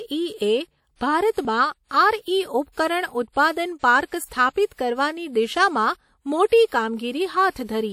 ભારતમાં આરઈ ઉપકરણ ઉત્પાદન પાર્ક સ્થાપિત કરવાની દિશામાં મોટી કામગીરી હાથ ધરી